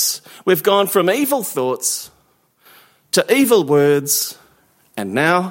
we've gone from evil thoughts to evil words and now